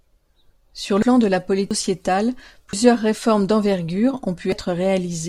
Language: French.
Sur le plan de la politique sociétale, plusieurs réformes d’envergure ont pu être réalisées.